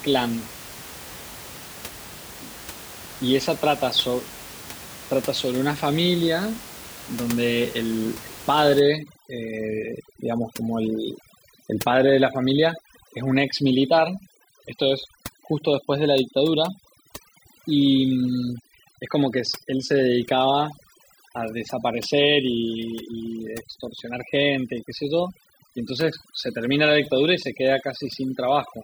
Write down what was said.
Clan. Y esa trata so- trata sobre una familia donde el, el padre, eh, digamos, como el, el padre de la familia, es un ex militar, esto es justo después de la dictadura, y mm, es como que es- él se dedicaba a desaparecer y, y extorsionar gente y qué sé yo, y entonces se termina la dictadura y se queda casi sin trabajo.